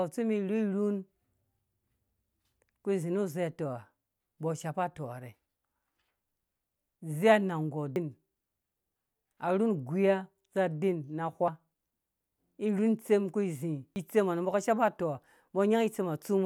sei mɛm rhurhun kũzĩ nu dze. atɔha mbɔ shapa atɔharhɛ zɛɛ anangɛgɔ arhun guya za den na wha irhun tsem kũ zĩ itsemaatsu mɔ